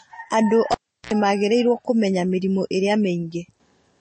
Andũ magĩrĩirũo kũmenya mĩrimũ ĩrĩa mĩingĩ.